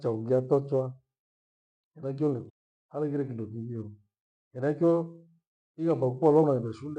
ingia tochwa. Henaicho ni haleghire kindo kighiho. Henachio, igheamba kua lwangula yaenda shule